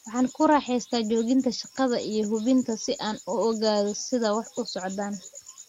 Waxaan ku raaxaystaa joogida shaqada iyo hubinta si aan u ogaado sida wax u socdaan.